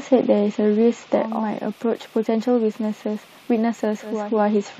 said there is A risk that Ong might approach potential witnesses who are his